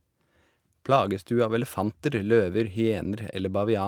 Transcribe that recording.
Plages du av elefanter, løver, hyener eller bavianer?